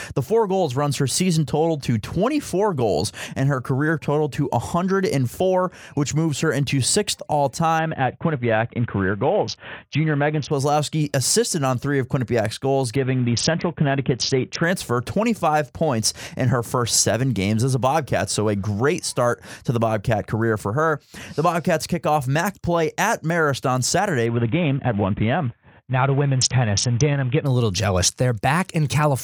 The four goals runs her season total to 24 goals and her career total to 104, which moves her into sixth all time at Quinnipiac in career goals. Junior Megan Swaslowski assisted on three of Quinnipiac's goals, giving the Central Connecticut State transfer 25 points in her first seven games as a Bobcats. So a great start to the Bobcat career for her. The Bobcats kick off MAC play at Marist on Saturday with a game at 1 p.m. Now to women's tennis. And Dan, I'm getting a little jealous. They're back in California